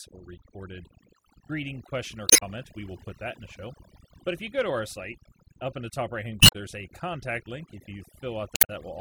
or recorded greeting, question, or comment, we will put that in the show. But if you go to our site, up in the top right hand there's a contact link. If you fill out that will